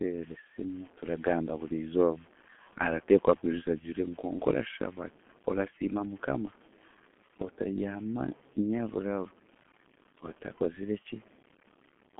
esimu, turagamba buriizooba arateekwa akwijusa agire ngu konka orashaba, orasiima Mukama, otaryama nyabura we otakozireki,